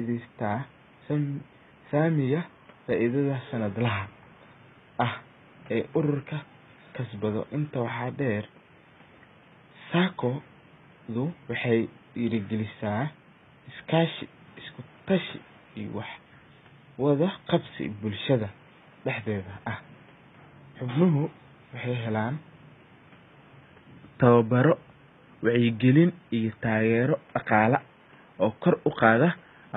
kafairheystah samika faithatha santlaha aah ee ururka kasbathoh ee inta waxa deer sacco waxa deerikalisah iskashi iskutashi iyo wax wathaqabsi bulshada daxdetha aah, gulobo waxay helan tawabaro wacyi kalin tageeroh daqala oo kor u qathah